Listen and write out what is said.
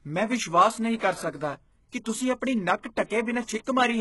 ਮੈਂ ਵਿਸ਼ਵਾਸ ਨਹੀਂ ਕਰ ਸਕਦਾ ਕਿ ਤੁਸੀਂ ਆਪਣੀ ਨੱਕ ਢੱਕੇ ਬਿਨਾਂ ਛਿੱਕ ਮਾਰੀ